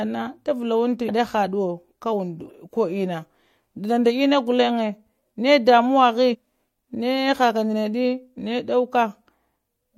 ennadana da valawatayawo de haduwo ka undu la nda enna gullen neg damuwa hi nuwe haka nɗaneɗuwe